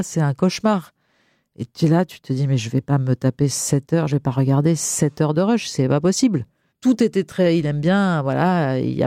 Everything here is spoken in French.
c'est un cauchemar. Et tu es là, tu te dis, mais je vais pas me taper 7 heures, je vais pas regarder 7 heures de rush, c'est pas possible tout était très. Il aime bien, voilà, il, a,